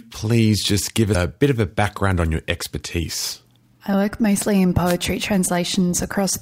please just give a bit of a background on your expertise? I work mostly in poetry translations across